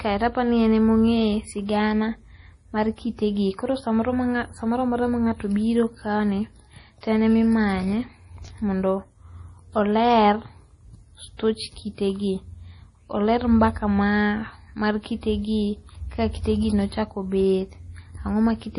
kae to aparo ni en ema ongeyo sigana mar kitegi, koro samoro ma ng’at, samoro amora ma ngato biro kae to en ema imanye oler stoch kitegi, oler mbaka mar kitegi kaka kitegi nochako bet, angoma kitegi